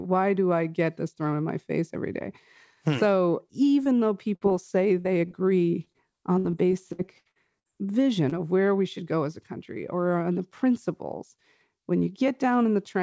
Why do I get this thrown in my face every day? Hmm. So even though people say they agree on the basic vision of where we should go as a country or on the principles, when you get down in the